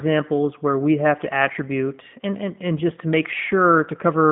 examples where we have to attribute and, and, and just to make sure to cover